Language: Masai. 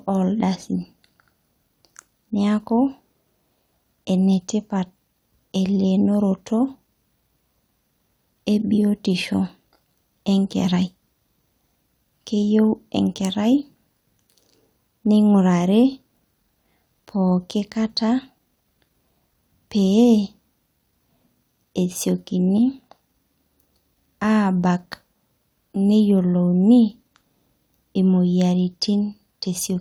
oldasi. Niaku enetipat elenoronoto ee biotisho enkerai. Keyeu enkerai ning'urari pookin kataa pee esiokini abak neyiolouni imoyiaritin tesiokinoto.